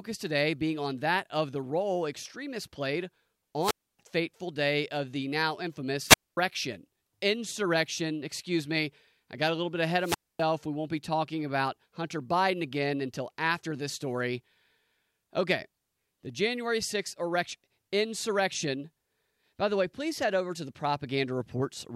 today being on that of the role extremists played on that fateful day of the now infamous erection. Insurrection, excuse me. I got a little bit ahead myself. We won't be talking about Hunter Biden again until after this story. Okay, the January 6th insurrection. By the way, please head over to the Propaganda Reports